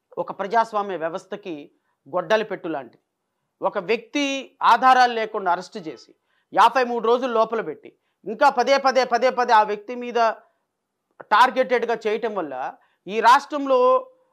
ఒక ప్రజాస్వామ్య వ్యవస్థకి గొడ్డలి పెట్టు లాంటిది ఒక వ్యక్తి ఆధారాలు లేకుండా అరెస్ట్ చేసి యాభై మూడు రోజులు లోపల పెట్టి ఇంకా పదే పదే పదే పదే ఆ వ్యక్తి మీద టార్గెటెడ్గా చేయటం వల్ల ఈ రాష్ట్రంలో